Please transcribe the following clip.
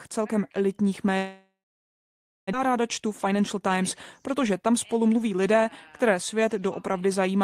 celkem elitních médií. Já ráda čtu Financial Times, protože tam spolu mluví lidé, které svět doopravdy zajímá.